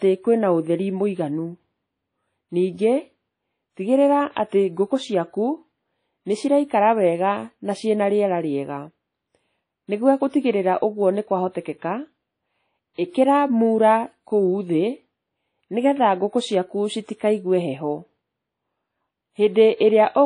kwĩna ũtheri mũiganu. Ningĩ, tigĩrĩra atĩ ngũkũ ciaku nĩciraikara wega na ciĩna rĩera rĩega. Nĩgũo gũtigĩrĩra atĩ ũguo nĩ kwahotekeka, ĩkĩra muura kũu thĩ, nĩgetha ngũkũ ciaku citikaigue heho. Hĩndĩ ĩrĩa